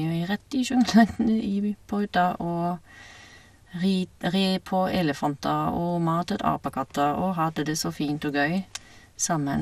rett i jungelen i by på hytta, og rid red på elefanter og matet apekatter og hadde det så fint og gøy sammen